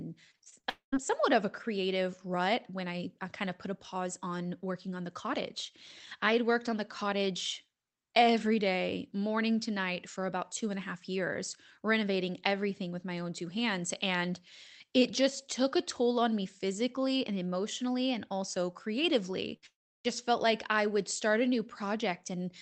in somewhat of a creative rut when I, I kind of put a pause on working on the cottage i had worked on the cottage every day, morning to night, for about two and a half years, renovating everything with my own two hands. And it just took a toll on me physically and emotionally and also creatively. just felt like I would start a new project and